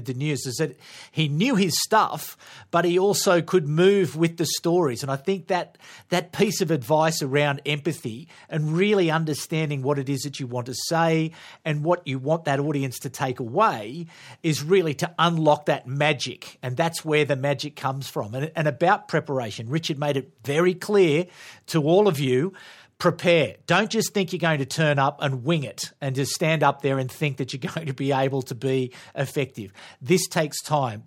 the news is that he knew his stuff, but he also could move with the stories. And I think that that piece of advice around empathy and really understanding what it is that you want to say and what you want that audience to take away is really to unlock that magic. And that's where the magic comes from. And, and about preparation, Richard made it very clear to all of you prepare. Don't just think you're going to turn up and wing it and just stand up there and think that you're going to be able to be effective. This takes time,